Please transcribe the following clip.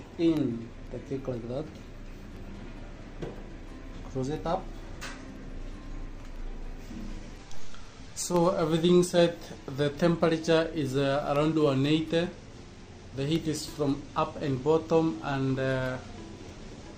in the cake like that close it up so everything set the temperature is uh, around 180 the heat is from up and bottom and uh,